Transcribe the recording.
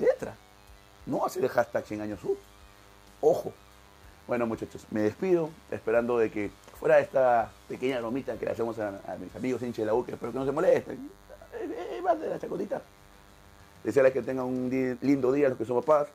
tetra. No hace a el hashtag 100 años sub. Ojo. Bueno muchachos, me despido esperando de que fuera esta pequeña bromita que le hacemos a, mis amigos en de la U, espero que no se molesten. Eh, eh, más de la chacotita. Desearles que tengan un lindo día los que son papás.